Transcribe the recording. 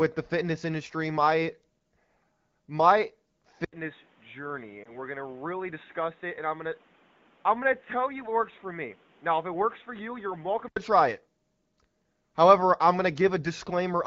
with the fitness industry, my my fitness journey, and we're gonna really discuss it. And I'm gonna I'm gonna tell you what works for me. Now, if it works for you, you're welcome to try it. However, I'm gonna give a disclaimer